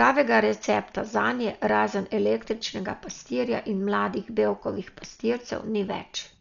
Pravega recepta zanje razen električnega pastirja in mladih Bevkovih pastircev ni več.